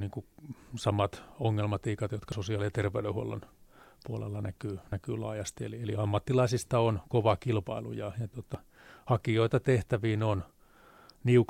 niin kuin samat ongelmatiikat, jotka sosiaali- ja terveydenhuollon puolella näkyy, näkyy laajasti. Eli, eli ammattilaisista on kova kilpailu ja, ja tota, hakijoita tehtäviin on